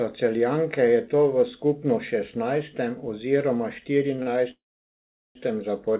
Celjanke je to v skupno šestnajstem oziroma štirinajstem